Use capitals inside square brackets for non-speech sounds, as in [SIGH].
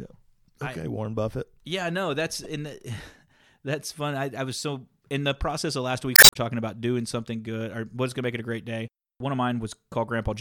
[LAUGHS] Okay, I, Warren Buffett. Yeah, no, that's in the, [SIGHS] that's fun. I, I was so in the process of last week talking about doing something good or what's going to make it a great day. One of mine was called Grandpa